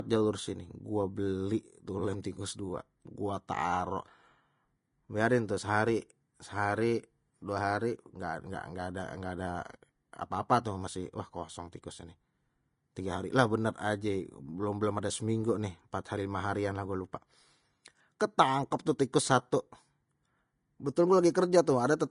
jalur sini gua beli tuh lem tikus dua, gua tarok biarin tuh sehari sehari dua hari nggak nggak nggak nggak ada nggak ada apa-apa tuh, masih wah kosong tikusnye nih tiga hari lah bener aje, belum belum ada seminggu nih empat hari lima harian lah gua, ketangkep tu tikus satu untung gua lagi kerja tuh ada